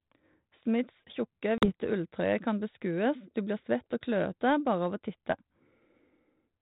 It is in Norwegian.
Smiths tjukke, hvite ulltrøye kan beskues, du blir svett og kløete bare av å titte.